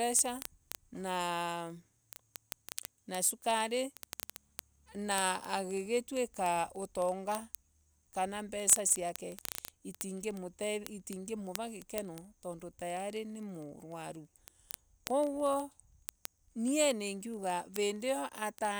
pressure na sukari na agitwika utonga wake kana mbesha siake itingimuva gikeno tondu tayari ni murwaru, koguo nie ningiuga vindo Io Atari